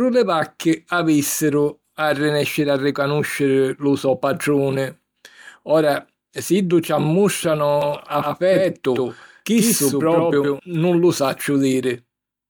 li vacchi avìssiru a arrinèsciri a ricanùsciri lu so patruni. Ora, siddu ci ammùstranu affettu, chissu propiu nun lu sacciu diri.